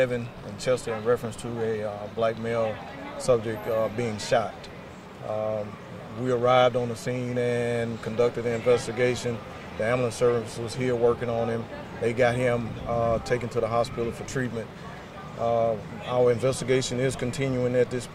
Levin and Chester in reference to a uh, black male subject uh, being shot. Um, we arrived on the scene and conducted an investigation. The ambulance service was here working on him. They got him uh, taken to the hospital for treatment. Uh, our investigation is continuing at this